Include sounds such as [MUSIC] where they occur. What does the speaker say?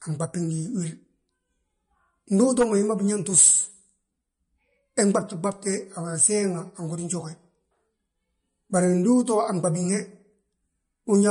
[UNINTELLIGIBLE] ndu utoo mo uyaa ntus, he ɓabti ɓabte, a seeŋa a ngodin joge. Bari ndu uto a ɓabin he, uyaabà